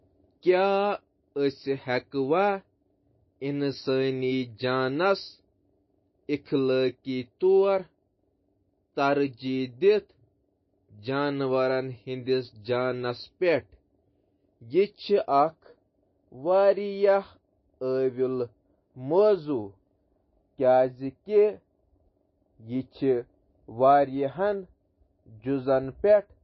طبی تحقیقس منٛز چھ جانورن ہنٛز زندگی کھوتہٕ انسٲنی زندگی ترجیح دینک اخلاقیات پیچیدٕ، تہٕ دۄشوٕنی پوزیشنن خٲطرٕ تہٕ اتھ خلاف